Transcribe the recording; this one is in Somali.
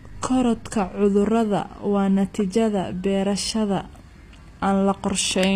Korodhka cudurrada waa natiijada beerashada aan la qorshayn.